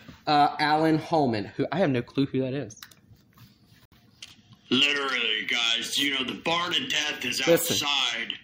uh, Alan Holman, who I have no clue who that is. Literally, guys, you know, the barn to death is Listen. outside